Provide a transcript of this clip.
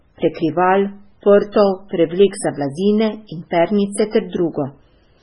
prekrival, prtov, prevlek za blazine in pernice ter drugo.